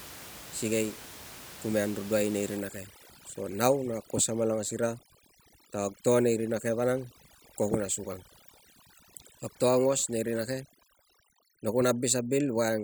sikei ku me angruduai nei rina ke so nau no akus amalangas ira ta kag to nei rina ke vanang ko kun asukang. Kag to aungos nei rina ko, no kun abis a bil voiang